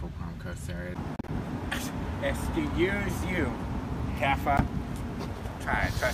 palm coast area. Excuse you, Kafa. Try to touch